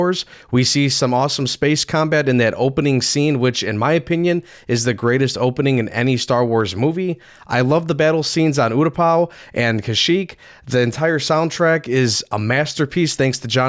Wars. We see some awesome space combat said in that opening scene, which, in my opinion, is the greatest opening in any Star Wars movie. I love the battle scenes on Utapau and Kashyyyk. The entire soundtrack is a masterpiece, thanks to John